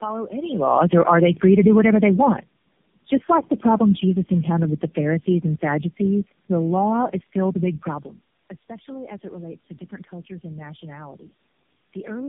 follow any laws, or are they free to do whatever they want? Just like the problem Jesus encountered with the Pharisees and Sadducees, the law is still the big problem, especially as it relates to different cultures and nationalities. The early